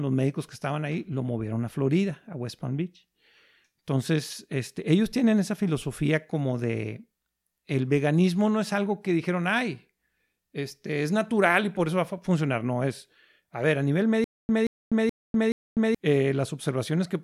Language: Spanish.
los médicos que estaban ahí, lo movieron a Florida, a West Palm Beach. Entonces, este, ellos tienen esa filosofía como de el veganismo no es algo que dijeron, ay, este, es natural y por eso va a funcionar. No, es, a ver, a nivel médico, eh, las observaciones que